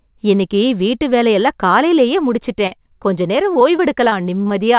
இன்னிக்கு வீட்டு வேலை எல்லாம் காலைலயே முடிச்சுட்டேன். கொஞ்ச நேரம் ஓய்வெடுக்கலாம் நிம்மதியா.